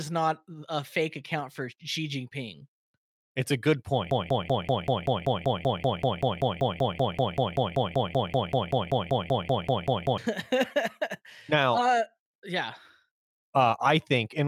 just not a fake account for Xi Jinping? It's a good point. now, uh, yeah. Uh, I think,